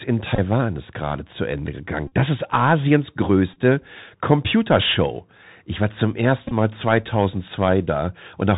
in Taiwan ist gerade zu Ende gegangen. Das ist Asiens größte Computershow. Ich war zum ersten Mal 2002 da und nach